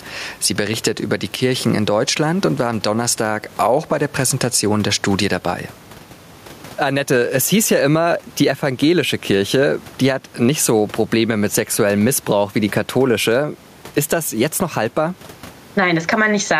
Sie berichtet über die Kirchen in Deutschland und war am Donnerstag auch bei der Präsentation der Studie dabei. Annette, es hieß ja immer, die evangelische Kirche, die hat nicht so Probleme mit sexuellem Missbrauch wie die katholische. Ist das jetzt noch haltbar? Nein, das kann man nicht